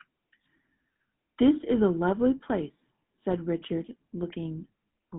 "This is a lovely place," said Richard, looking